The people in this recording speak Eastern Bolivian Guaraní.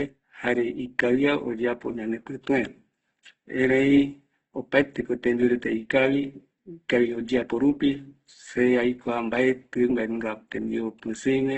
jare ikavia oyapo ñanepïtüe, erei opaeteko tembiu reta ikavi, ikavi oyeapo rupi, erei mbaetɨ aikua mbaenunga tembiu pisɨigue,